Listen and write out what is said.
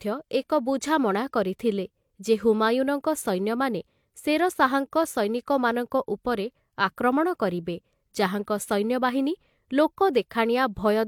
ଏକ ବୁଝାମଣା କରିଥିଲେ, ଯେ ହୁମାୟୁନଙ୍କ ସୈନ୍ୟମାନେ ଶେର ଶାହାଙ୍କ ସୈନିକମାନଙ୍କ ଉପରେ ଆକ୍ରମଣ କରିବେ, ଯାହାଙ୍କ ସୈନ୍ୟବାହିନୀ ଲୋକଦେଖାଣିଆ ଭୟ